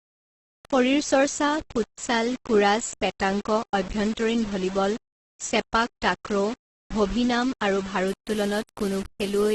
শৰীৰচৰ্চা, futsal, kurash, petanque, অভ্যন্তৰীণ volleyball, sepak takraw, vovinam আৰু ভাৰোত্তোলনত কোনো খেলুৱৈয়ে